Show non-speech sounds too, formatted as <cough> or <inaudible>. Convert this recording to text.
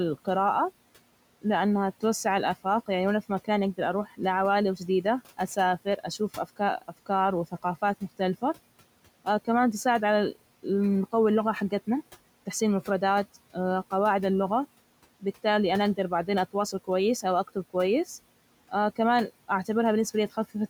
القراءة لأنها توسع الآفاق يعني وأنا في مكانى أجدر أروح لعوالم جديدة، أسافر أشوف أفكا- أفكار وثقافات مختلفة كمان تساعد على ال نقوي اللغة حجتنا، تحسين المفردات، قواعد اللغة، بالتالي أنا أجدر بعدين أتواصل كويس أو أكتب كويس، <hesitation> كمان أعتبرها بالنسبة لي تخفف